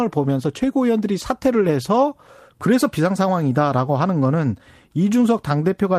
보면서 최고위원들이 사퇴를 해서 그래서 비상상황이다라고 하는 거는 이준석 당대표가